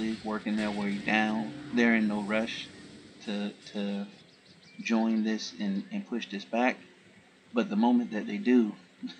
working their way down. They're in no rush to to join this and, and push this back. But the moment that they do,